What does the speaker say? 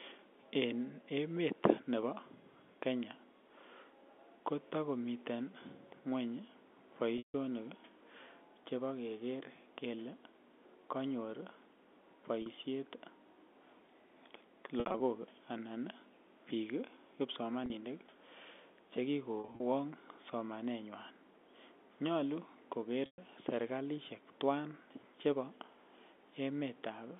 En emet nebo kenya kotokimiten ngweny boisionik chebo keker kele kanyor boisionik lakok alan biik kipsomaninik chekikowong somanenywan, nyolu koker serikalisiek tuwan chebo emetab